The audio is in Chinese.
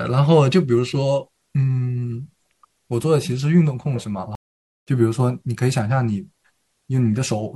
的，然后就比如说，嗯，我做的其实是运动控制嘛，然就比如说，你可以想象你用你的手